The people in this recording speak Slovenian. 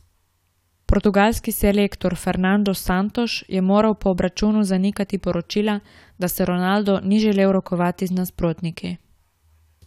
Portugalski selektor Fernando Santos je moral po obračunu zanikati poročila, da se Ronaldo ni želel rokovati z nasprotniki.